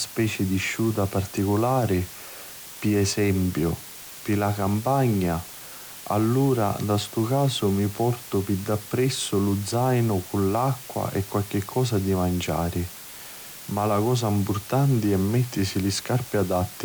speci di sciuta particulari, pi esempiu, pi la campagna allura, nta stu casu mi portu pi d'appressu lu zainu cu l'acqua e qualchi cosa di manciari. Ma la cosa mpurtanti è mettisi li scarpi adatti